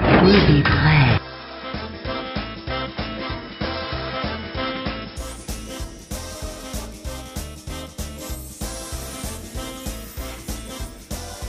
We be playing.